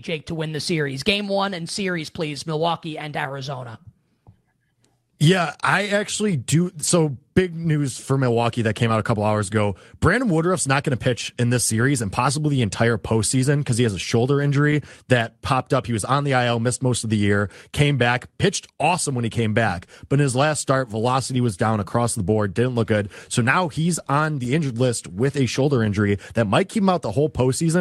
Jake, to win the series. Game one and series, please, Milwaukee and Arizona. Yeah, I actually do. So big news for Milwaukee that came out a couple hours ago. Brandon Woodruff's not going to pitch in this series and possibly the entire postseason because he has a shoulder injury that popped up. He was on the IL, missed most of the year, came back, pitched awesome when he came back. But in his last start, velocity was down across the board, didn't look good. So now he's on the injured list with a shoulder injury that might keep him out the whole postseason.